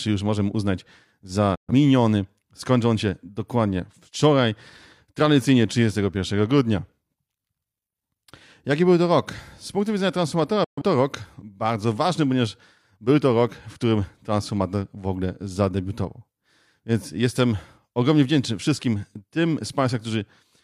już możemy uznać za miniony. Skończą się dokładnie wczoraj, tradycyjnie 31 grudnia. Jaki był to rok? Z punktu widzenia transformatora to rok bardzo ważny, ponieważ był to rok, w którym Transformator w ogóle zadebiutował. Więc jestem ogromnie wdzięczny wszystkim tym z Państwa, którzy